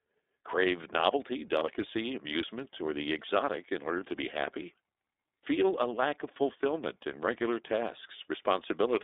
Crave novelty, delicacy, amusement, or the exotic in order to be happy? feel a lack of fulfillment in regular tasks, responsibilities,